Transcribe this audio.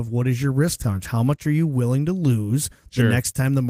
what is your risk tolerance how much are you willing to lose sure. the next time the